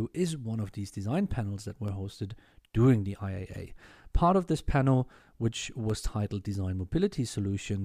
is one of these design panels that were hosted during the IAA. Part of this panel, which was titled Design Mobility Solutions,